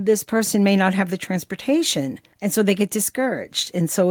this person may not have the transportation, and so they get discouraged, and so